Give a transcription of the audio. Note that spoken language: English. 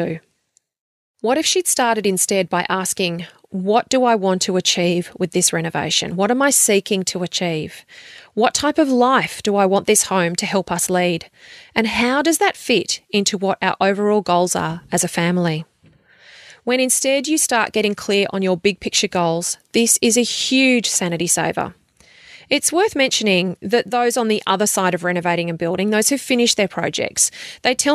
do. What if she'd started instead by asking, What do I want to achieve with this renovation? What am I seeking to achieve? What type of life do I want this home to help us lead? And how does that fit into what our overall goals are as a family? When instead you start getting clear on your big picture goals, this is a huge sanity saver. It's worth mentioning that those on the other side of renovating and building, those who finish their projects, they tell